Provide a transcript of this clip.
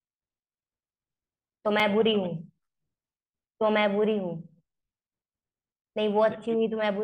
तो मैं बुरी हूँ तो मैं बुरी हूँ नहीं वो अच्छी देखिए हुई तो मैं